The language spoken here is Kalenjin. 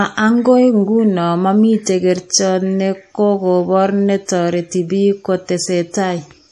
ang'oi ng'uno mamiten kerchot ne kokobor ne toreti biik kotesetai.